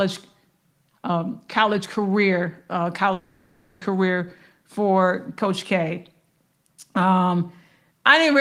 um, college career, uh, college career for Coach K. Um, I didn't